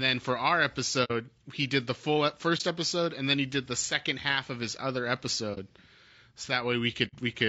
then for our episode, he did the full first episode, and then he did the second half of his other episode. So that way we could we